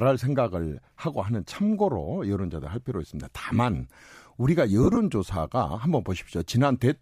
생각을 하고 하는 참고로 여론조사 할 필요 있습니다. 다만 우리가 여론조사가 한번 보십시오. 지난